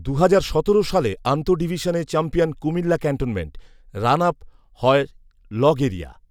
দুহাজার সতেরো সালে আন্তঃডিভিশনে চ্যাম্পিয়ন কুমিল্লা ক্যান্টনমেন্ট। রানআপ হয় লগ এরিয়া